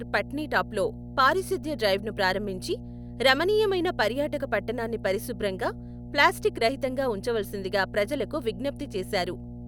పట్నిటాప్లో పారిశుద్ధ్య డ్రైవ్ను ప్రారంభించి, రమణీయమైన పర్యాటక పట్టణాన్ని పరిశుభ్రంగా, ప్లాస్టిక్ రహితంగా ఉంచవలసిందిగా ప్రజలకు విజ్ఞప్తి చేశారు.